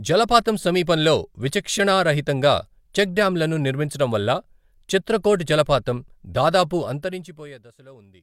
జలపాతం సమీపంలో విచక్షణారహితంగా చెక్ డ్యామ్లను నిర్మించడం వల్ల చిత్రకోట్ జలపాతం దాదాపు అంతరించిపోయే దశలో ఉంది.